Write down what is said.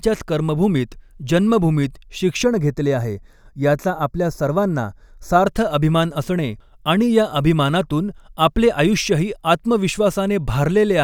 त्यांच्याच कर्मभूमीत, जन्मभूमीत शिक्षण घेतले आहे, याचा आपल्या सर्वांना सार्थ अभिमान असणे आणि या अभिमानातून आपले आयुष्यही आत्मविश्वासाने भारलेले